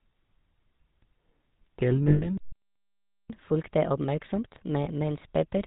Kelneren fulgte oppmerksomt med mens Pepper